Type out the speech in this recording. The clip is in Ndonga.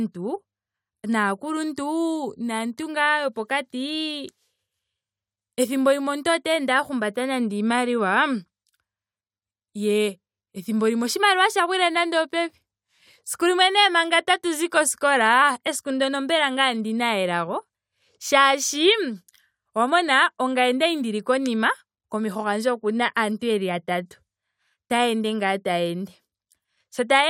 aantu. naakuluntu. naantu ngaa yopokati. Ethimbo limwe omuntu ota ende a humbata nando iimaliwa. ye oshimaliwa ethimbo limwe sha gwile nando opevi. Siku limwe manga tatuzi koskola. esiku ndyoka mbela ngame ondina ashike elago. molwaashoka. owa mona. ongame kwali ndili konima. komeho gandje okuna aantu yeli yatatu. Taya ende ngaa taya ende. Sho taya